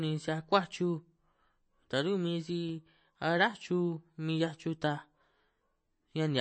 ni si akuáj chuj ta run' bin si aráj chuj bin, 'hiaj chuj taaj hia nihia'